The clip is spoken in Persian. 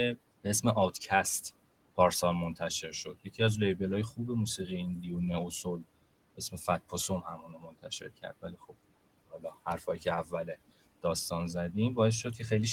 به اسم آوتکست پارسال منتشر شد یکی از لیبل های خوب موسیقی ایندی و نئوسول به اسم فت پسوم همونو منتشر کرد ولی خب حالا حرفایی که اول داستان زدیم باعث شد که خیلی